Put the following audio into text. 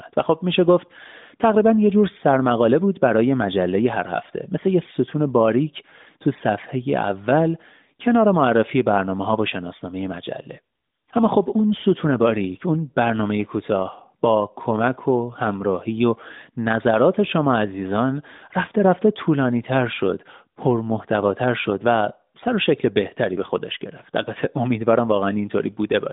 و خب میشه گفت تقریبا یه جور سرمقاله بود برای مجله هر هفته مثل یه ستون باریک تو صفحه اول کنار معرفی برنامه ها و شناسنامه مجله اما خب اون ستون باریک اون برنامه کوتاه با کمک و همراهی و نظرات شما عزیزان رفته رفته طولانی تر شد پرمحتواتر شد و سر و شکل بهتری به خودش گرفت البته امیدوارم واقعا اینطوری بوده